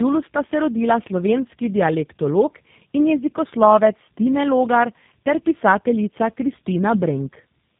Horjulu sta se rodila slovenski dialektolog in jezikoslovec Tine Logar ter pisateljica Kristina Brenk.